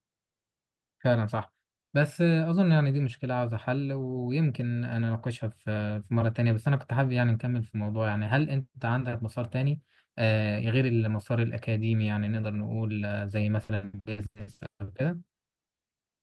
فعلا صح بس اظن يعني دي مشكله عاوزه حل ويمكن انا اناقشها في في مره تانية بس انا كنت حابب يعني نكمل في الموضوع يعني هل انت عندك مسار تاني آه غير المسار الاكاديمي يعني نقدر نقول آه، زي مثلا بيزنس او كده